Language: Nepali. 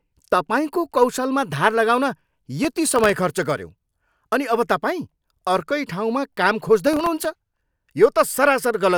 तपाईँको कौशलमा धार लगाउन यति समय खर्च गऱ्यौँ अनि अब तपाईँ अर्कै ठाउँमा काम खोज्दै हुनुहुन्छ? यो त सरासर गलत